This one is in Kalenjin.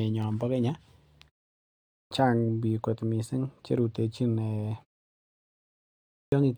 emenyon bo Kenya chang biik kot missing cherutechin tiong'ik